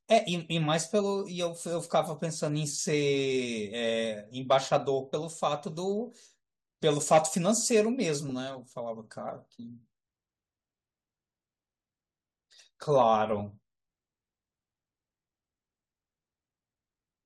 É, e, e mais pelo. E eu, eu ficava pensando em ser é, embaixador pelo fato do. Pelo fato financeiro mesmo, né? Eu falava, cara, que. Claro.